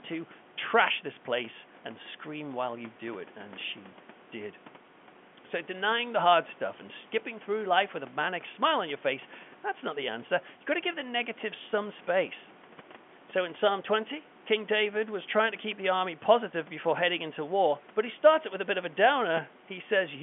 to, trash this place and scream while you do it. And she did. So, denying the hard stuff and skipping through life with a manic smile on your face, that's not the answer. You've got to give the negative some space. So, in Psalm 20, King David was trying to keep the army positive before heading into war, but he starts it with a bit of a downer. He says,